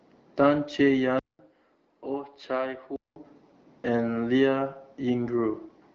Tan Chay Yan Oh Chai Hoo and Liao Yingru